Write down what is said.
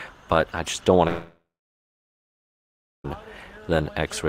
but I just don't want then x-rays